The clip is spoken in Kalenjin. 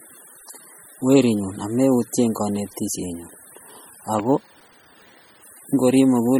Weeriinnyu, ameutyee kaneetisyennyu, ago ingoriip